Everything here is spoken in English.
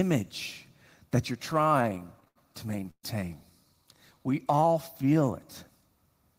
image that you're trying to maintain. We all feel it.